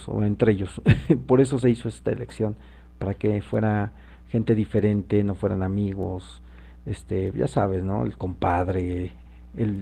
o entre ellos. Por eso se hizo esta elección, para que fuera gente diferente, no fueran amigos, este, ya sabes, ¿no? El compadre,